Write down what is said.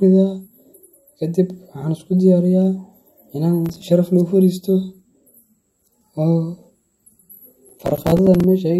kurida, kadib waxan isku diyariya inan mesha faristo. Farqadadha mesha ay